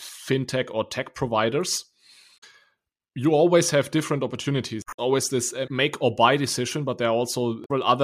fintech or tech providers. You always have different opportunities, always this uh, make or buy decision, but there are also several other